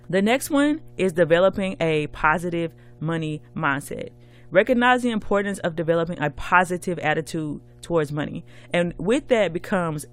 The next one is developing a positive money mindset. Recognize the importance of developing a positive attitude towards money. And with that becomes